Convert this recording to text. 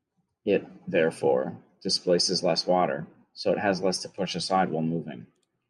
It, therefore, displaces less water, so it has less to push aside while moving.